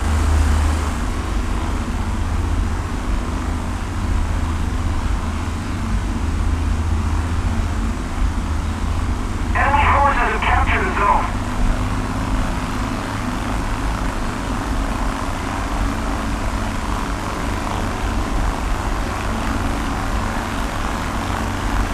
zone.